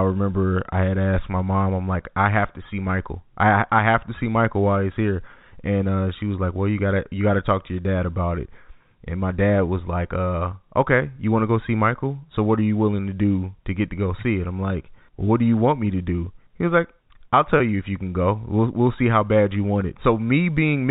remember I had asked my mom, I'm like, I have to see Michael. I I have to see Michael while he's here. And uh, she was like, Well, you gotta you gotta talk to your dad about it. And my dad was like, uh, okay, you want to go see Michael? So what are you willing to do to get to go see it? I'm like, well, what do you want me to do? He was like, I'll tell you if you can go. We'll we'll see how bad you want it. So me being